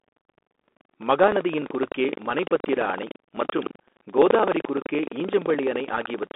மகாநதியின் குறுக்கே மனைபத்திரா அணை மற்றும் கோதாவரி குறுக்கே ஈஞ்சம்பள்ளி அணை ஆகியவற்றுக்கு